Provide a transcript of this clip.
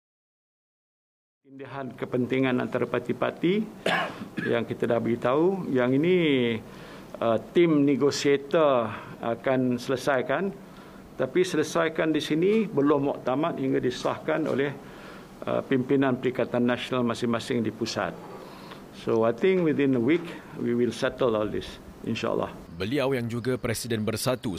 sedikit ada pertindahan kepentingan antara parti-parti yang kita dah beritahu. Yang ini uh, tim negosiator akan selesaikan tapi selesaikan di sini belum muktamad hingga disahkan oleh uh, pimpinan Perikatan Nasional masing-masing di pusat. So I think within a week we will settle all this insyaAllah. Beliau yang juga Presiden Bersatu